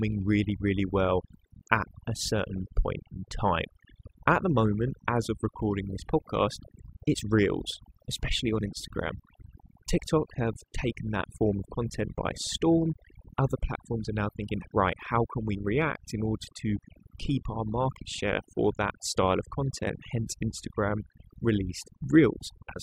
really, really well at a certain point in time. At the moment, as of recording this podcast, it's Reels, especially on Instagram. TikTok have taken that form of content by storm. Other platforms are now thinking, right, how can we react in order to keep our market share for that style of content? Hence, Instagram released Reels as